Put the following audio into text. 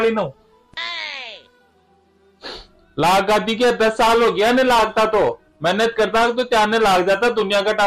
ताली ना लाख आती क्या दस साल हो गया ने लागता तो मेहनत करता तो चार ने लाग जाता दुनिया का